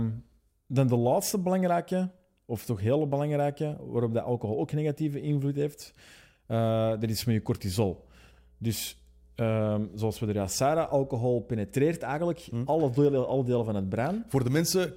dan de laatste belangrijke of toch heel belangrijke, waarop dat alcohol ook negatieve invloed heeft, eh, dat is met je cortisol. Dus ehm, zoals we er al zeiden, alcohol penetreert eigenlijk hm. alle, delen, alle delen van het brein. Voor de mensen,